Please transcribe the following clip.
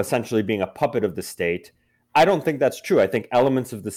essentially being a puppet of the state. I don't think that's true. I think elements of the